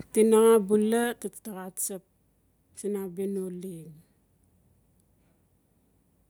tinaxa bula axa tsap siin abia no leng.